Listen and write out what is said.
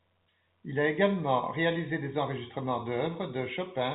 Il a également réalisé des enregistrements d'œuvres de Chopin,